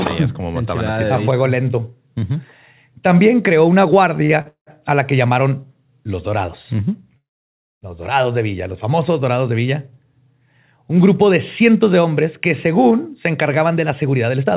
veías cómo mataban a A fuego lento. También creó una guardia a la que llamaron los Dorados. Los Dorados de Villa, los famosos Dorados de Villa. Un grupo de cientos de hombres que, según, se encargaban de la seguridad del Estado,